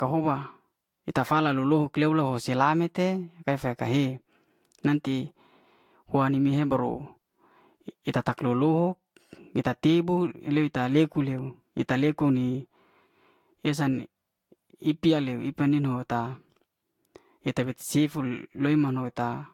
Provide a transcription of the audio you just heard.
ha'houba ita fala lu'lohu kleu'lo selane te kefe ka he nanti kua'ni me he baru ita tak lo'loho, ita tibu lewi ta leku leu, ita leku ni esa ni epa'le iepa'le ni'ho ta ita be sifu loe mau'no ta